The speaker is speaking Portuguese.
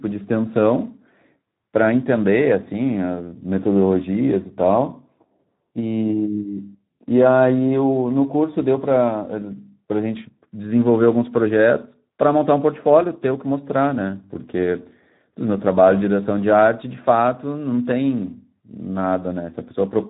de extensão para entender assim as metodologias e tal. E, e aí o, no curso deu para para a gente desenvolver alguns projetos para montar um portfólio, ter o que mostrar, né? Porque dos meus trabalhos de direção de arte, de fato, não tem nada, né? Se a pessoa pro-